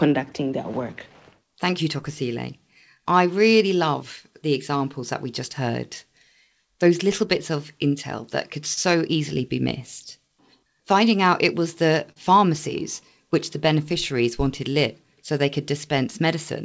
conducting their work. Thank you, Tokozile. I really love the examples that we just heard. Those little bits of intel that could so easily be missed. Finding out it was the pharmacies which the beneficiaries wanted lit so they could dispense medicine,